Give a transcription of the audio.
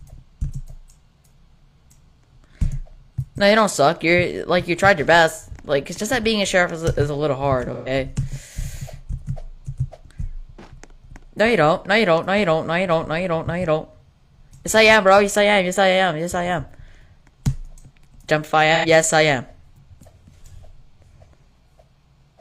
No, you don't suck. You're... Like, you tried your best. Like, it's just that being a sheriff is, is a little hard, Okay. No, you don't. No, you don't. No, you don't. No, you don't. No, you don't. No, you don't. Yes, I am, bro. Yes, I am. Yes, I am. Yes, I am. Jump if I am. Yes, I am.